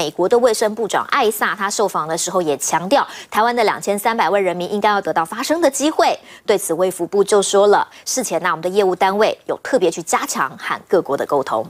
国的卫生部长艾萨他受访的时候也强调，台湾的两千三百万人民应该要得到发声的机会。对此，卫福部就说了，事前呢，我们的业务单位有特别去加强和各国的沟通。